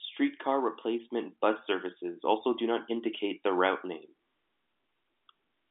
Streetcar-replacement bus services also do not indicate the route name.